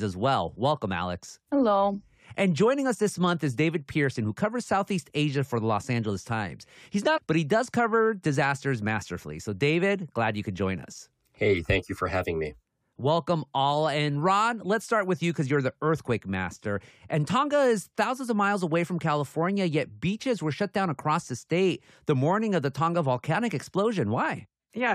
as well. Welcome, Alex. Hello. And joining us this month is David Pearson, who covers Southeast Asia for the Los Angeles Times. He's not but he does cover disasters masterfully. So, David, glad you could join us. Hey, thank you for having me. Welcome all. And Ron, let's start with you because you're the earthquake master. And Tonga is thousands of miles away from California, yet beaches were shut down across the state the morning of the Tonga volcanic explosion. Why? Yeah,